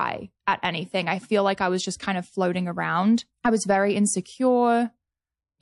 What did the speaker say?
at anything. I feel like I was just kind of floating around. I was very insecure.